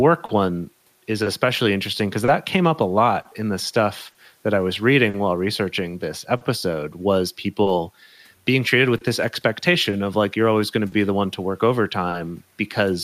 work one is especially interesting because that came up a lot in the stuff that I was reading while researching this episode was people being treated with this expectation of like you're always going to be the one to work overtime because